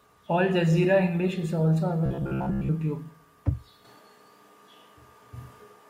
Al Jazeera English is also available on YouTube.